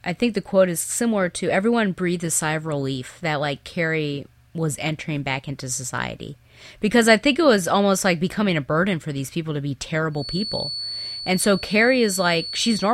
i think the quote is similar to everyone breathed a sigh of relief that like carrie was entering back into society because i think it was almost like becoming a burden for these people to be terrible people and so Carrie is like, she's normal.